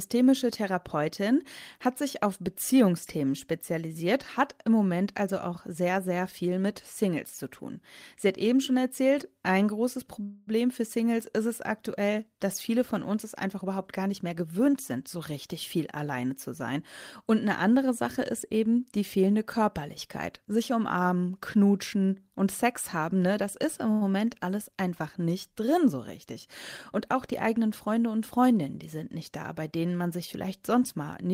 systemische Therapeutin, hat sich auf Beziehungsthemen spezialisiert, hat im Moment also auch sehr, sehr viel mit Singles zu tun. Sie hat eben schon erzählt, ein großes Problem für Singles ist es aktuell, dass viele von uns es einfach überhaupt gar nicht mehr gewöhnt sind, so richtig viel alleine zu sein. Und eine andere Sache ist eben die fehlende Körperlichkeit. Sich umarmen, knutschen und Sex haben, ne, das ist im Moment alles einfach nicht drin so richtig. Und auch die eigenen Freunde und Freundinnen, die die sind nicht da, bei denen man sich vielleicht sonst mal